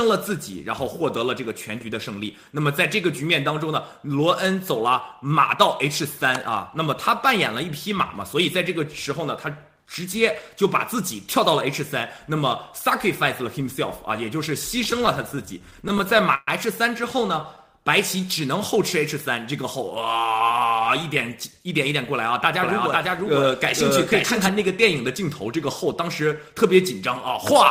了自己，然后获得了这个全局的胜利。那么在这个局面当中呢，罗恩走了马到 H 三啊，那么他扮演了一匹马嘛，所以在这个时候呢，他。直接就把自己跳到了 h3，那么 s a c r i f i c e 了 himself 啊，也就是牺牲了他自己。那么在马 h3 之后呢，白棋只能后吃 h3 这个后，啊，一点一点一点过来啊。大家如果呃感兴趣，可以看看那个电影的镜头，这个后当时特别紧张啊，哗